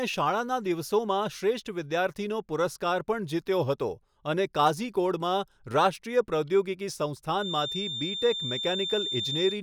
શાળાનાં દિવસોમાં શ્રેષ્ઠ વિદ્યાર્થીનો પુરસ્કાર પણ જીત્યો હતો અને કાઝિકોડમાં રાષ્ટ્રીય પ્રૌદ્યોગિકી સંસ્થાનમાંથી બી.ટેક. મિકેનિકલ ઇજનેરીની